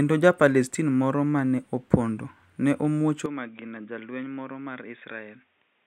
Kendo Ja palestin moro ma ne opondo ne omwuocho magina jalweny moro mar Israel